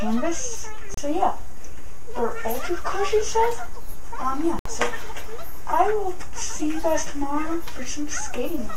canvas, so yeah or ultra cushy set? Um, yeah, so I will see you guys tomorrow for some skating